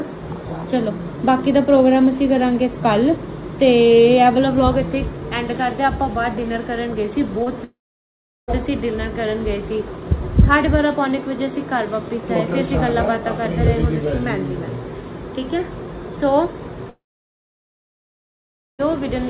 ਚਲੋ ਬਾਕੀ ਦਾ ਪ੍ਰੋਗਰਾਮ ਅਸੀਂ ਕਰਾਂਗੇ ਕੱਲ ਤੇ ਇਹ ਵਾਲਾ ਵਲੌਗ ਇੱਥੇ ਐਂਡ ਕਰਦੇ ਆਪਾਂ ਬਾਅਦ ਡਿਨਰ ਕਰਨ ਗਏ ਸੀ ਬਹੁਤ ਤੇ ਸੀ ਡਿਨਰ ਕਰਨ ਗਏ ਸੀ 12:30 ਪੌਣੇ ਵਜੇ ਸੀ ਘਰ ਵਾਪਸ ਆਏ ਫਿਰ ਅਸੀਂ ਗੱਲਾਂ ਬਾਤਾਂ ਕਰਦੇ ਰਹੇ ਹੁਣ ਅਸੀਂ ਮਹਿੰਦੀ ਲਾ ਠੀਕ ਹੈ ਸੋ ਦਿਓ ਵੀਡੀਓ ਨੂੰ